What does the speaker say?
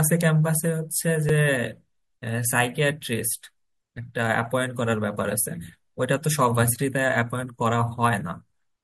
ক্যাম্পাসে হচ্ছে যে সাইকিয়াট্রিস্ট একটা অ্যাপয়েন্ট করার ব্যাপার আছে ওইটা তো সব ভার্সিটিতে অ্যাপয়েন্ট করা হয় না তো